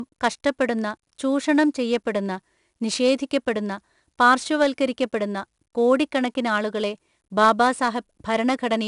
കഷ്ടപ്പെടുന്ന, ചൂഷണം ചെയ്യപ്പെടുന്ന, നിഷേധിക്കപ്പെടുന്ന, പാര്‍ശ്വവത്കരിക്കപ്പെടുന്ന കോടിക്കണക്കിനാളുകളെ ബാബാസാഹബ് ഭരണഘടനയിലൂടെ